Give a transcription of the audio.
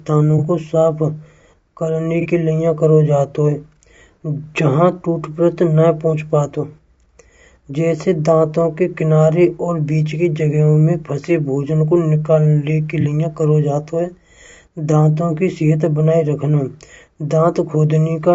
स्थानों को साफ करने के लिए करो। जहां ना पहुंच पाते दांतों के किनारे और बीच की जगहों में प्रति भोज न को निकालने के लिए करो जाता है। दांतों की सेहत बनाए रखना दांत खोजने का